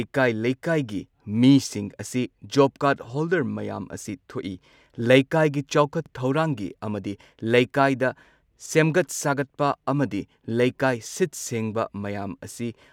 ꯂꯩꯀꯥꯏ ꯂꯩꯀꯥꯏꯒꯤ ꯃꯤꯁꯤꯡ ꯑꯁꯤ ꯖꯣꯕ ꯀꯥꯔꯗ ꯍꯣꯜꯗꯔ ꯃꯌꯥꯝ ꯑꯁꯤ ꯊꯣꯛꯏ꯫ ꯂꯩꯀꯥꯏꯒꯤ ꯆꯥꯎꯈꯠ ꯊꯧꯔꯥꯡꯒꯤ ꯑꯃꯗꯤ ꯂꯩꯀꯥꯏꯗ ꯁꯦꯝꯒꯠ ꯁꯥꯒꯠꯄ ꯑꯃꯗꯤ ꯂꯩꯀꯥꯏ ꯁꯤꯠ ꯁꯦꯡꯕ ꯃꯌꯥꯝ ꯑꯁꯤ